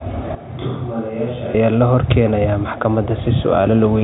Tuhmanayaasha ayaa la horkeenayaa maxkamada si su'aalo loo